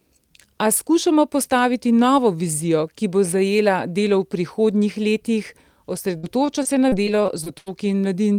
A skušamo postaviti novo vizijo, ki bo zajela delo v prihodnjih letih, osredotoča se na delo z otroki in mladinci.